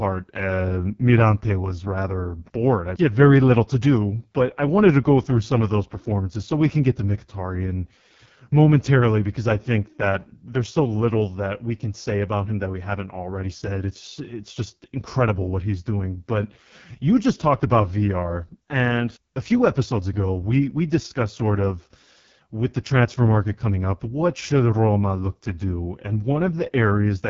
part, uh, Mirante was rather bored. He had very little to do, but I wanted to go through some of those performances so we can get to Mkhitaryan momentarily because I think that there's so little that we can say about him that we haven't already said. It's it's just incredible what he's doing. But you just talked about Villar, and a few episodes ago we we discussed sort of with the transfer market coming up, what should Roma look to do? And one of the areas that